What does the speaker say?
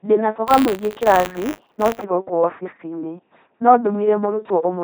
ndĩna coka mũingĩ kĩrathi no tigũkũ obicinĩ, no ndũmire mũrutwo ũmwe